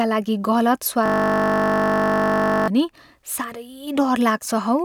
लागि गलत स्वाद भनी साह्रै डर लाग्छ हौ।